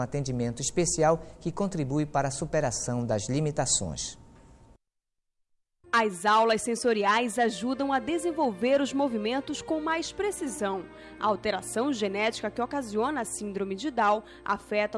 atendimento especial que contribui para a superação das limitações. As aulas sensoriais ajudam a desenvolver os movimentos com mais precisão. A alteração genética que ocasiona a síndrome de Down afeta